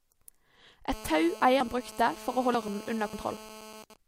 Et tau eieren brukte for å holde bjørnen under kontroll.